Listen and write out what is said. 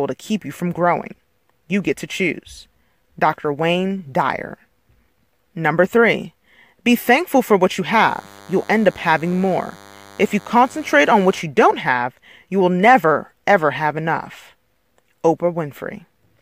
to keep you from growing. You get to choose. Dr. Wayne Dyer. Number three, be thankful for what you have. You'll end up having more. If you concentrate on what you don't have, you will never, ever have enough. Oprah Winfrey.